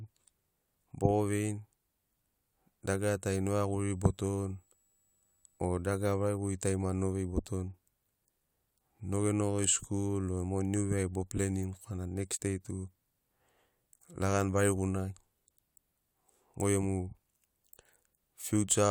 bogo veirini dagara tari noiaguiri botoni nogeno goi skul o mo new year a bo plenirini korana next day tu lagan variguna goi gemu future